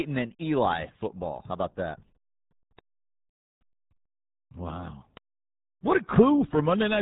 and Eli football. How about that? Wow, what a coup for Monday Night